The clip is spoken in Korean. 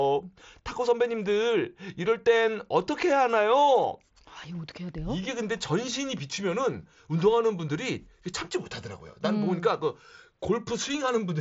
탁구 선배님들 이럴 땐 어떻게 해야 하나요? 아, 이거 어떻게 해야 돼요? 이게 근데 전신이 비추면은 운동하는 분들이 참지 못하더라고요. 난 음. 보니까 그 골프 스윙하는 분들이